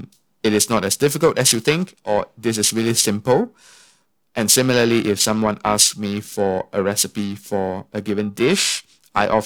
it is not as difficult as you think or this is really simple. And similarly, if someone asks me for a recipe for a given dish, I